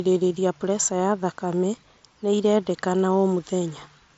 kũgirĩrĩria preca ya thakame nĩirendekana o mũthenya